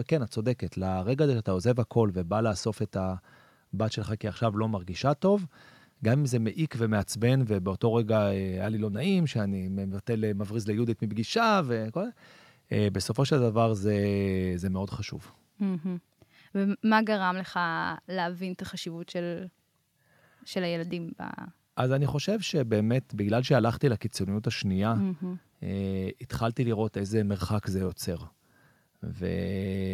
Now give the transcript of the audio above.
וכן, את צודקת, לרגע הזה שאתה עוזב הכל ובא לאסוף את הבת שלך כי עכשיו לא מרגישה טוב, גם אם זה מעיק ומעצבן, ובאותו רגע אה, היה לי לא נעים, שאני מבטל, אה, מבריז ליהודית מפגישה וכל זה, אה, בסופו של דבר זה, זה מאוד חשוב. ומה גרם לך להבין את החשיבות של, של הילדים ב... אז אני חושב שבאמת, בגלל שהלכתי לקיצוניות השנייה, התחלתי לראות איזה מרחק זה יוצר. ואת